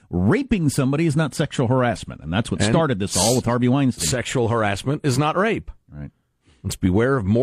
raping somebody is not sexual harassment. And that's what and started this all with Harvey Weinstein. Sexual harassment is not rape. Right. Let's beware of